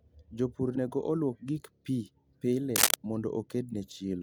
jopur nego oluok gig pii pile mondo okedne chilo